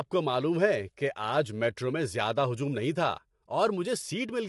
آپ کو معلوم ہے کہ آج میٹرو میں زیادہ ہجوم نہیں تھا اور مجھے سیٹ مل